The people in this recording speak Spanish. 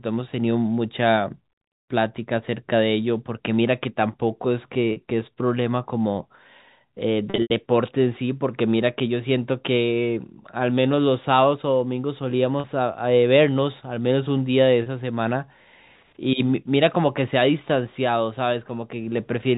hemos tenido mucha plática acerca de ello, porque mira que tampoco es que, que es problema como eh, del deporte en sí, porque mira que yo siento que al menos los sábados o domingos solíamos a- a, eh, vernos, al menos un día de esa semana y mi- mira como que se ha distanciado, ¿sabes? Como que le prefiere